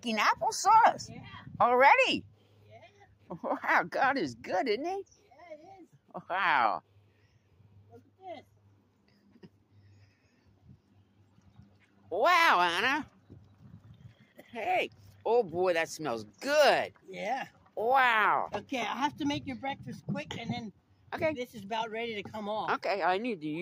applesauce yeah. already. Yeah. Wow, God is good, isn't He? Yeah, it is. Wow. Look at this. wow, Anna. Hey. Oh boy, that smells good. Yeah. Wow. Okay, i have to make your breakfast quick and then okay. this is about ready to come off. Okay, I need to